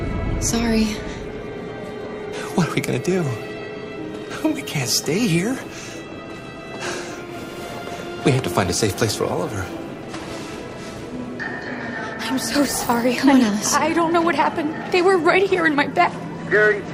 do? We can't stay here. We have to find a safe place for Oliver. I'm so sorry, honey. I don't know what happened. They were right here in my bed. Security